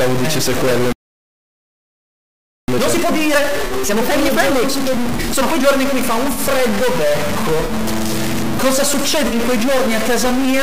dicesse ecco. quello invece. Non si può dire! Siamo family friendly! Non si può dire. Sono quei giorni in cui fa un freddo becco. Cosa succede in quei giorni a casa